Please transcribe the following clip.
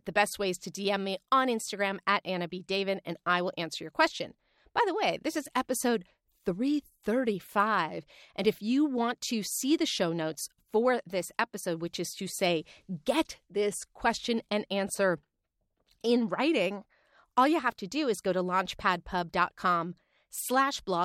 the best way is to DM me on Instagram at Anna B. David, and I will answer your question. By the way, this is episode 335. And if you want to see the show notes for this episode, which is to say, get this question and answer in writing, all you have to do is go to launchpadpub.com slash blog